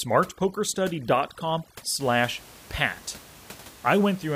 smartpokerstudy.com slash Pat. I went through